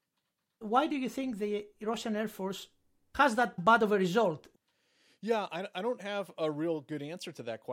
Why do you think the Russian Air Force has that bad of a result? Yeah, I, I don't have a real good answer to that